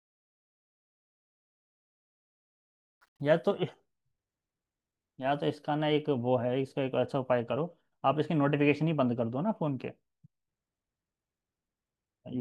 यार तो या तो इसका ना एक वो है इसका एक अच्छा उपाय करो आप इसकी नोटिफिकेशन ही बंद कर दो ना फ़ोन के